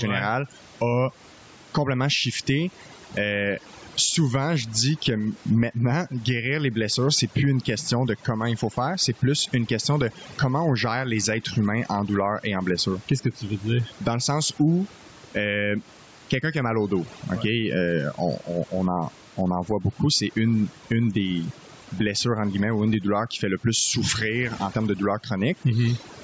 général a complètement shifté. Euh, souvent, je dis que maintenant, guérir les blessures, c'est plus une question de comment il faut faire, c'est plus une question de comment on gère les êtres humains en douleur et en blessure. Qu'est-ce que tu veux dire? Dans le sens où euh, quelqu'un qui a mal au dos, OK, euh, on, en, on en voit beaucoup, c'est une des blessure, entre guillemets, ou une des douleurs qui fait le plus souffrir en termes de douleur chronique. Mhm.